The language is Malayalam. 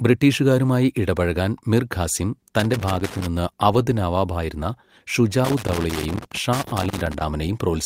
ബ്രിട്ടീഷുകാരുമായി ഇടപഴകാൻ മിർ ഖാസിം തന്റെ ഭാഗത്തുനിന്ന് അവധ് നവാബായിരുന്ന ഷുജാഉദ്ദൗളയെയും ഷാ ആലം രണ്ടാമനെയും